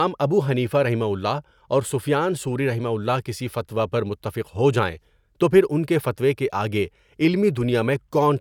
ابو حنیفہؒ اور سفیان ثوریؒ کسی فتویٰ پر متفق ہو جائیں تو پھر ان کے فتویٰ کے آگے علمی دنیا میں کو ن